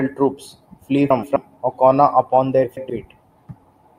troops flee from Aucona upon their defeat.